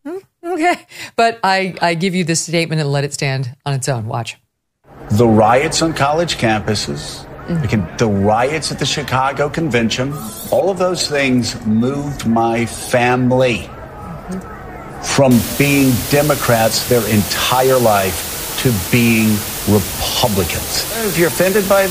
Mm. Okay. But I, I give you this statement and let it stand on its own. Watch. The riots on college campuses, mm. the riots at the Chicago convention, all of those things moved my family mm-hmm. from being Democrats their entire life to being Republicans. If you're offended by